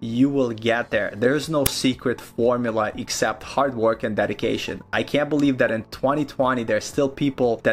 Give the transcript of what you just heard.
you will get there. There's no secret formula except hard work and dedication. I can't believe that in 2020, there's still people